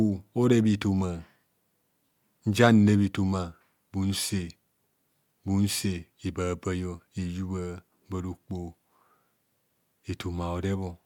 oreb etoma njan reb etoma mmunse mnunse ebabai ehua bar okpoho etoma orebho